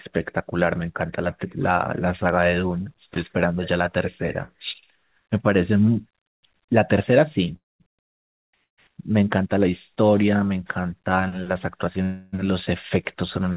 espectacular, me encanta la, tri- la, la saga de Duna, estoy esperando ya la tercera. Me parece, mu- la tercera sí, me encanta la historia, me encantan las actuaciones, los efectos son una